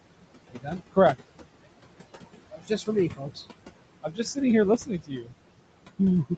Are you done? Correct. Thank you. That was just for me, folks. I'm just sitting here listening to you. Ah. Who who